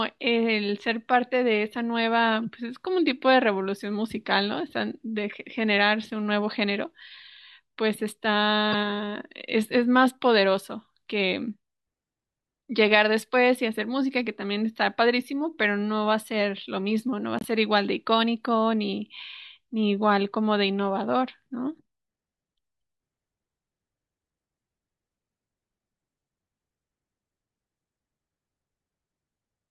el ser parte de esa nueva, pues es como un tipo de revolución musical, ¿no? Están de ge- generarse un nuevo género, pues está, es, es más poderoso que llegar después y hacer música, que también está padrísimo, pero no va a ser lo mismo, no va a ser igual de icónico ni, ni igual como de innovador, ¿no?